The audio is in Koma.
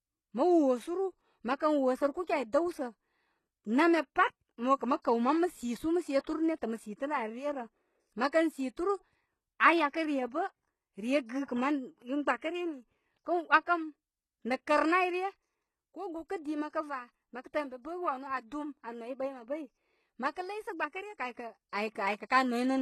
Mə woo suru, mə kə woosərə kuki ai dəwsə, nam ya pat məkə mə kə'w mam mə sisu, mə seturu netə' məsituru ari ryə rə. Mə kə situru, aya kə' re bə re gɨkə man in gbakə ryə ni. Kə 'wakəm nə' kər nayryə, ko gukədii mə ko vaa mə kə təə mən be bəgə wanu aa dum aa noy ɓəy mabar bəy. Ma kə ləysə gbaakə ryə kə' aykə aykə' aykə' kabar noy non